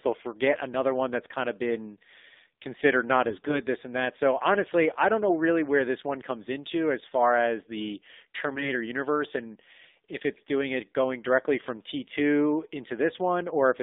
they'll forget another one that's kind of been considered not as good, this and that. So honestly, I don't know really where this one comes into as far as the Terminator universe and if it's doing it going directly from T2 into this one or if